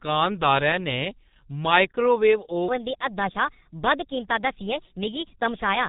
दुकानदारै ने microwave oven दी हद्दा शा बद्ध कीमत दस्सियै मिगी तमशाया।